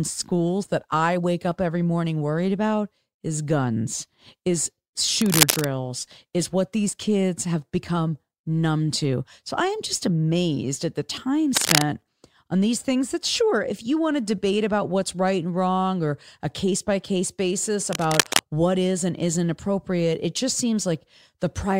schools that I wake up every morning worried about is guns, is shooter drills, is what these kids have become numb to. So I am just amazed at the time spent on these things that sure if you want to debate about what's right and wrong or a case by case basis about what is and isn't appropriate it just seems like the